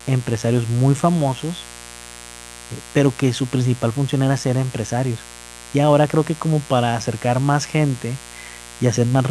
empresarios muy famosos, eh, pero que su principal función era ser empresarios. Y ahora creo que como para acercar más gente y hacer más